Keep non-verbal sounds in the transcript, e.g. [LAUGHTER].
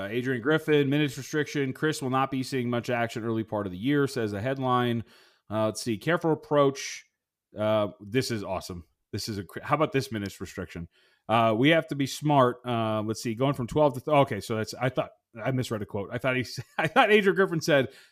Adrian Griffin minutes restriction. Khris will not be seeing much action early part of the year, says the headline. Uh, let's see, careful approach. Uh, this is awesome. This is a how about this minutes restriction? Uh, we have to be smart. let's see, going from twelve to th- okay, so that's I thought I misread a quote. I thought he, [LAUGHS] I thought Adrian Griffin said,